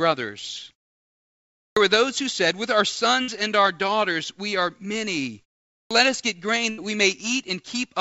brothers. For were those who said, With our sons and our daughters we are many, let us get grain that we may eat and keep